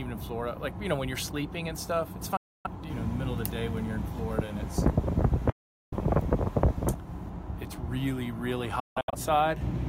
even in Florida. Like you know, when you're sleeping and stuff, it's fine. You know, middle of the day when you're in Florida and it's um, it's really really hot outside,